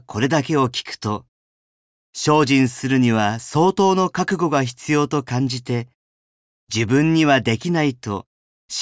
これだけを聞くと、精進するには相当の覚悟が必要と感じて、自分にはできないと